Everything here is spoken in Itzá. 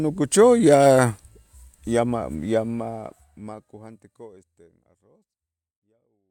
ukuchoo' ya ya ma' ya ma' ma' kujantikoo' este arroz, ya